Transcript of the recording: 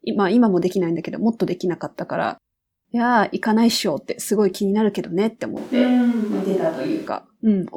うん、ま今もできないんだけど、もっとできなかったから、いやー、行かないっしょってすごい気になるけどねって思って見てたというか、うん、